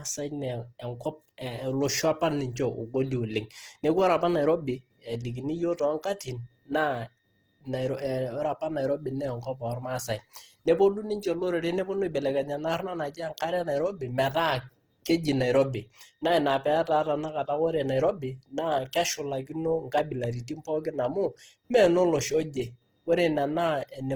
lelmasani naa kop naa losho apa ogol ninye oleng kore apa nairobi tenelikini yuo tenkatitin naa kore apa nairobi naa nkop lmaasae neponu ninye loreren noponu aibelekeny ana arnaa naji enkare nairobi metaa keji nairobi naa peji tanakata kore nairobi naa keshulakino nkabilariti pooki amu melosho eje kore ene naa